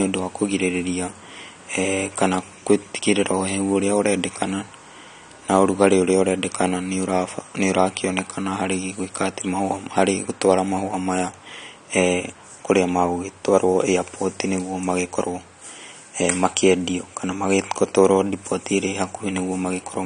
nĩũndũ wa kũgirĩrĩria kana gũtigĩrĩra ũhehu ũrĩa ũrendekana na ũrugarĩ ũrĩa ũrendekana nĩũrakĩonekana harĩ gũtwara mahũa maya kũrĩa megũgĩtwarwo air port nĩguo magĩkorwo makĩendio kana magĩtwarwo ndipoti ĩrĩa ĩhakuhĩ nĩguo